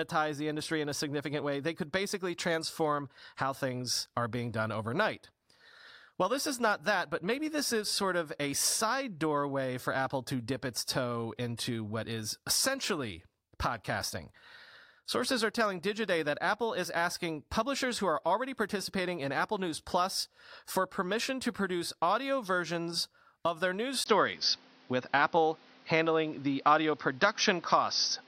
monetize the industry in a significant way, they could basically transform how things are being done overnight. Well, this is not that, but maybe this is sort of a side doorway for Apple to dip its toe into what is essentially podcasting. Sources are telling Digiday that Apple is asking publishers who are already participating in Apple News Plus for permission to produce audio versions of their news stories, with Apple handling the audio production costs